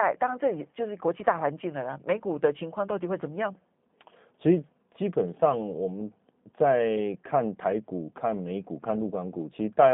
在当然这里就是国际大环境了啦，美股的情况到底会怎么样？其实基本上我们在看台股、看美股、看陆港股，其实大家